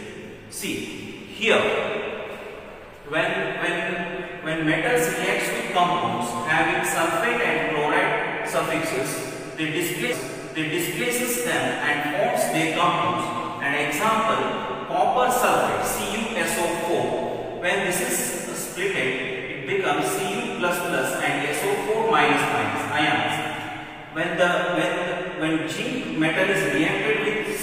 See here when when when metals reacts with compounds having sulfate and chloride suffixes they displaces them and forms their compounds. An example copper sulfate CuSO4 when this is split it becomes Cu++ and SO4- ions. When the zinc metal is reacted with